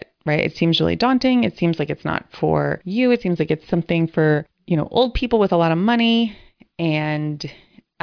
right it seems really daunting it seems like it's not for you it seems like it's something for you know old people with a lot of money and